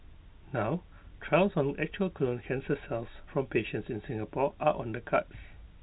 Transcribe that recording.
now trials on actual colon cancer cells from patients in Singapore are on the cards